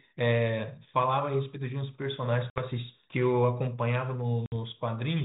é, falava a respeito de uns personagens assisti, que eu acompanhava no- nos quadrinhos,